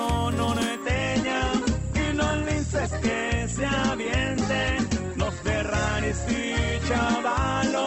oneteña y los linces que se avienten, los Ferraris y chavalos,